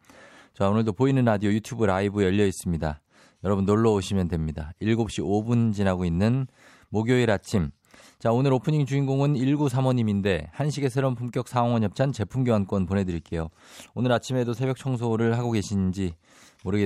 자, 오늘도 보이는 라디오 유튜브 라이브 열려 있습니다. 여러분 놀러 오시면 됩니다. 7시 5분 지나고 있는 목요일 아침. 자, 오늘 오프닝 주인공은 1935님인데 한식의 새로운 품격 상원 협찬 제품 교환권 보내드릴게요. 오늘 아침에도 새벽 청소를 하고 계신지